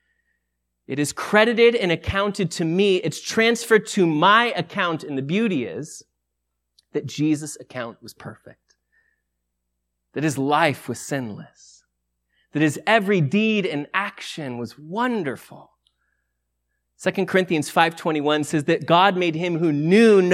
it is credited and accounted to me. It's transferred to my account. And the beauty is that Jesus' account was perfect, that his life was sinless, that his every deed and action was wonderful 2 Corinthians 5:21 says that God made him who knew